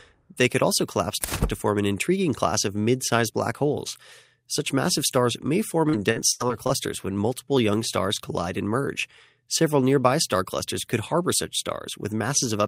They could also collapse to form an intriguing class of mid sized black holes. Such massive stars may form in dense stellar clusters when multiple young stars collide and merge. Several nearby star clusters could harbor such stars, with masses of up